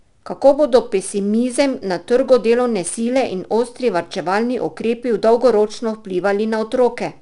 Kako bodo pesimizem na trgu delovne sile in ostri varčevalni ukrepi dolgoročno vplivali na otroke?